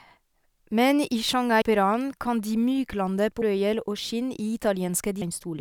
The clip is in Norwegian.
Men i Shanghai-operaen kan de myklande på fløyel og skinn i italienske designstoler.